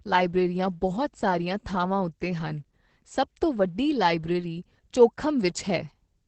ਲਾਇਬ੍ਰੇਰੀਆਂ ਬਹੁਤ ਸਾਰੀਆਂ ਥਾਵਾਂ ਉੱਤੇ ਹਨ, ਸਭ ਤੋਂ ਵੱਡੀ ਲਾਇਬ੍ਰੇਰੀ ਚੌਖਮ ਵਿੱਚ ਹੈ।